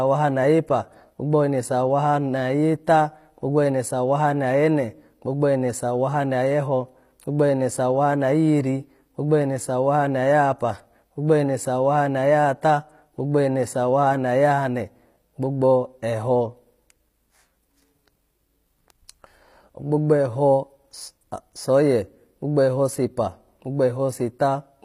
sawahne ayepa, gbogbo ene sawahane ayeta, gbogbo ene sawahane ayene, gbogbo ene sawahane ayeho. gbogbo ene sawahane ayihiri, gbogbo ene sawahane ayahapa, gbogbo ene sawahane ayahata, gbogbo ene sawahane ayahane, gbogbo eho, gbogbo eho soye, gbogbo eho sepa, gbogbo eho seta